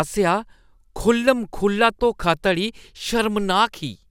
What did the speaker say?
आसेआ खु'ल्ल-म-खु'ल्ला धोखाधड़ी शर्मनाक ही ।